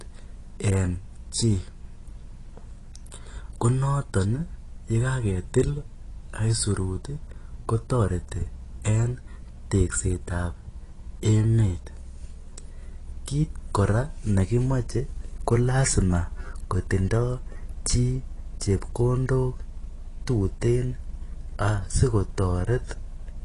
en chii ko notoon ye kagetil aisirut ii kotaretii eng tekseet ab emeet kit kora age nekimachei ko lazima kotindoi chii chepkondook sikotaret